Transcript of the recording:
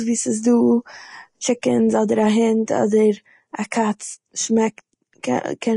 ווי ס'איז דא טשיקענס אדער א הונט אדער א קאץ שמעקט